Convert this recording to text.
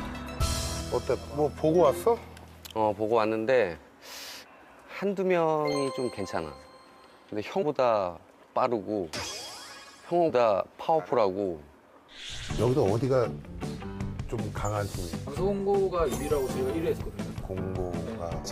어때? 뭐 보고 왔어? 어, 보고 왔는데 한두 명이 좀 괜찮아. 근데 형호보다 빠르고 형호보다 파워풀하고 여기서 어디가 좀 강한 팀이? 강서공고가 유일하고 저가 1위 했었거든요. 공고가